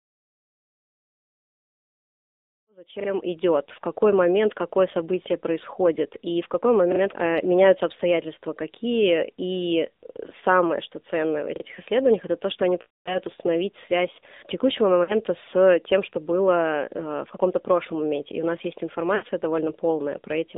то, как разворачиваются траектории, то есть что зачем идет, в какой момент какое событие происходит и в какой момент э, меняются обстоятельства какие, и самое, что ценное в этих исследованиях, это то, что они позволяют установить связь текущего момента с тем, что было э, в каком-то прошлом моменте. И у нас есть информация довольно полная про эти